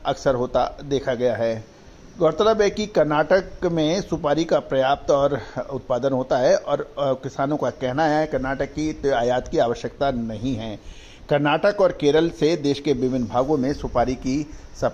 अक्सर होता देखा गया है गौरतलब है कि कर्नाटक में सुपारी का पर्याप्त और उत्पादन होता है और किसानों का कहना है कर्नाटक की तो आयात की आवश्यकता नहीं है कर्नाटक और केरल से देश के विभिन्न भागों में सुपारी की